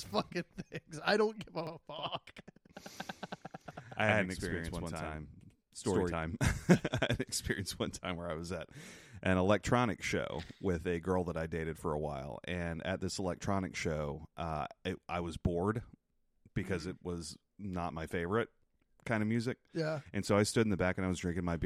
fucking things. I don't give a fuck. I had an experience one time, story time. I had an experience one time where I was at an electronic show with a girl that I dated for a while. And at this electronic show, uh, it, I was bored because mm-hmm. it was not my favorite kind of music. Yeah. And so I stood in the back and I was drinking my beer